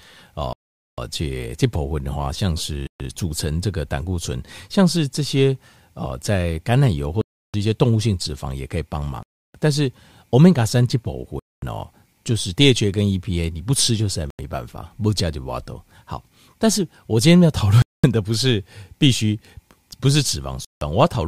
呃，这芥粕荤的话，像是组成这个胆固醇，像是这些呃，在橄榄油或是一些动物性脂肪也可以帮忙。但是 omega 三这部分哦，就是 DHA 跟 EPA，你不吃就是没办法，不加就挖拉好，但是我今天要讨论的不是必须。不是脂肪酸，我要讨